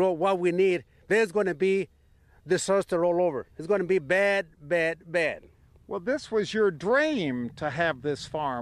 grow what we need, there's going to be disaster all over. It's going to be bad, bad, bad. Well, this was your dream to have this farm.